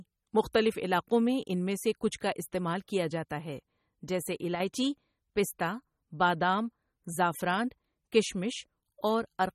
مختلف علاقوں میں ان میں سے کچھ کا استعمال کیا جاتا ہے، جیسے الائچی، پستہ، بادام، زعفران، کشمش اور عرق